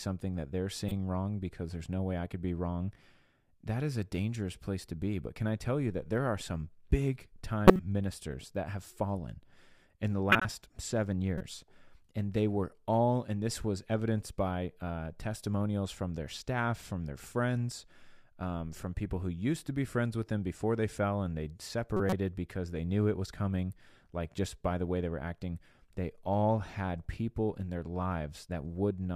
something that they're seeing wrong because there's no way I could be wrong. That is a dangerous place to be. But can I tell you that there are some big time ministers that have fallen in the last seven years? and they were all, and this was evidenced by uh, testimonials from their staff, from their friends, um, from people who used to be friends with them before they fell and they separated because they knew it was coming, like just by the way they were acting. They all had people in their lives that would not